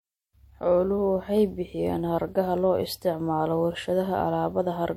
Xooluhu waxay bixiyaan hargaha loo isticmaalo warshadaha alaabada